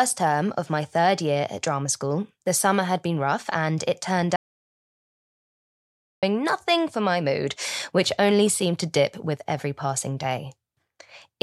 term of my third year at drama school. The summer had been rough, and it turned doing nothing for my mood, which only seemed to dip with every passing day.